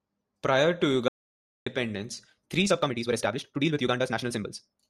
Prior to Uganda's independence, three sub-committees were established to deal with Uganda's national symbols.